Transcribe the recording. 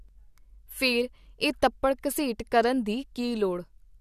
ਫੇਰ, ਇਹ ਤੱਪੜ-ਘਸੀਟ ਕਰਨ ਦੀ ਕੀ ਲੋੜ?.